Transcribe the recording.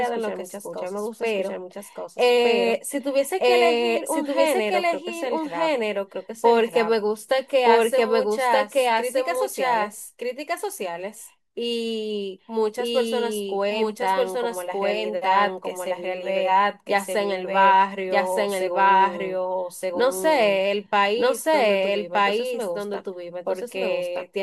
en lo que escucho. A mí Me gusta escuchar muchas cosas, pero eh, si tuviese que elegir un género, creo que es el rap, porque me gusta que hace muchas críticas sociales y muchas personas cuentan como la realidad que se vive, ya sea en el barrio o según, no sé, el país donde tú vives. Entonces me gusta,